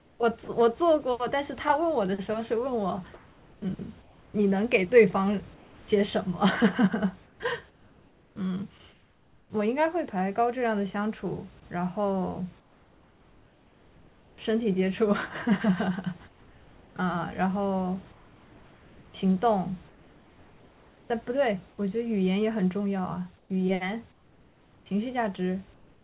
我做我做过，但是他问我的时候是问我，嗯，你能给对方些什么？嗯，我应该会排高质量的相处，然后身体接触，啊，然后行动，但不对，我觉得语言也很重要啊，语言、情绪价值、